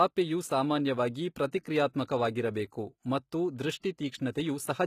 ಪಾಪೆಯು ಸಾಮಾನ್ಯವಾಗಿ ಪ್ರತಿಕ್ರಿಯಾತ್ಮಕವಾಗಿರಬೇಕು ಮತ್ತು ದೃಷ್ಟಿ ತೀಕ್ಷ್ಣತೆಯು